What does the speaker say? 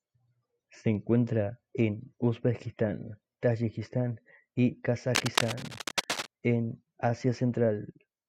Se encuentra en Uzbekistán, Tayikistán y Kazajstán en Asia central.